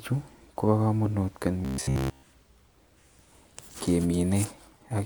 ichechuchon chekebute ko ba kamanut kot mising kemine ak